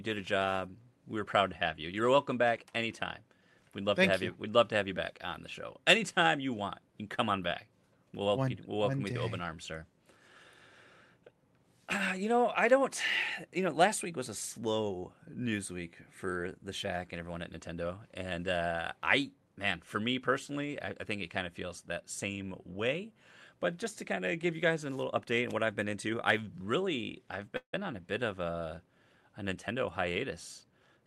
did a job. We are proud to have you. You're welcome back anytime. We'd love Thank to have you. you. We'd love to have you back on the show anytime you want. You can come on back. We'll welcome one, you. We'll welcome you open arms, sir. Uh, you know, I don't. You know, last week was a slow news week for the Shack and everyone at Nintendo, and uh, I, man, for me personally, I, I think it kind of feels that same way. But just to kind of give you guys a little update on what I've been into, I've really, I've been on a bit of a, a Nintendo hiatus,